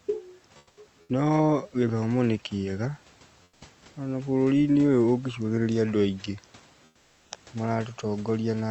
No gĩthomo nĩ kĩega, ona bũrũri-inĩ ũyũ ũngĩcũthĩrĩria andũ aingĩ maratũtongoria na